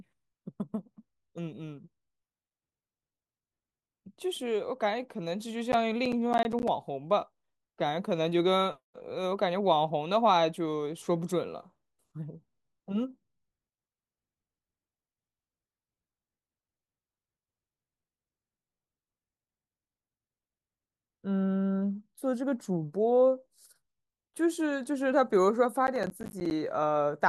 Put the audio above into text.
嗯嗯，就是我感觉可能这就像另外一种网红吧，感觉可能就跟呃，我感觉网红的话就说不准了。嗯。嗯，做这个主播，就是就是他，比如说发点自己呃打